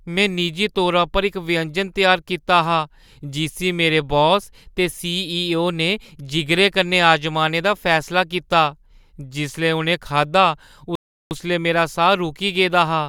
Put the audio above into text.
में निजी तौरा पर इक व्यंजन त्यार कीता हा जिस्सी मेरे बॉस ते सीईओ ने जिगरे कन्नै अजमाने दा फैसला कीता। जिसलै उʼनें खाद्धा उसलै मेरा साह् रुकी गेदा हा।